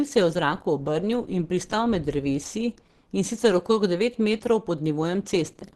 se je v zraku obrnil in pristal med drevesi, in sicer okrog devet metrov pod nivojem ceste.